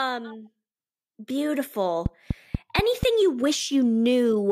Um, beautiful. Anything you wish you knew